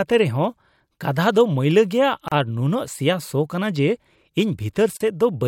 ᱠᱟᱛᱮ ᱨᱮᱦᱚᱸ, ᱠᱟᱸᱫᱦᱟ ᱫᱚ ᱢᱟᱹᱭᱞᱟᱹ ᱜᱮᱭᱟ ᱟᱨ ᱱᱩᱱᱟᱹᱜ ᱥᱮᱭᱟ ᱥᱚ ᱠᱟᱱᱟ ᱡᱮ ᱤᱧ ᱵᱷᱤᱛᱟᱹᱨ ᱥᱮᱫ ᱫᱚ